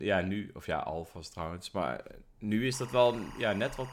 ja, nu... Of ja, Alphas trouwens. Maar nu is dat wel ja, net wat,